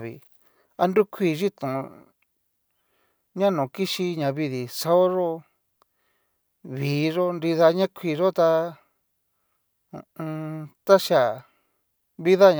davii a nrukuii chitón ña no kichí navidii xaoyó, vii yó'o nrida ña kuii yó ta ho o on. táxia vida na